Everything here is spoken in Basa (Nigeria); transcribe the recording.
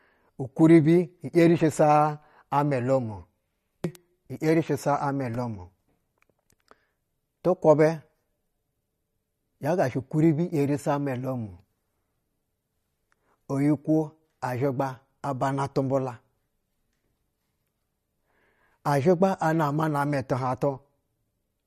ukuribi yerishi sa amɛ olom, i ‘yeri shi sa amɛ olom. Tu kwubɛ ya ga shɛ ukuribi yeri sa amɛ olomu oyikwo azhiga a bana tumbula, a zhigba a nama namɛ tubahtu